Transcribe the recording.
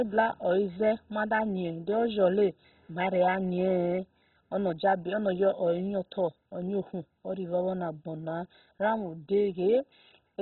oselebua ooze madayeredayole mareayana onaweoyeba oyehu erranagena reudaga